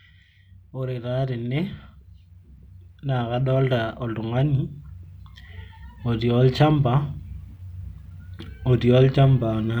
ore taa tene naa kadoolta oltungani otii olchampa,